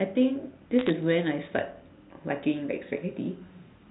I think this is when I start liking like Spaghetti ya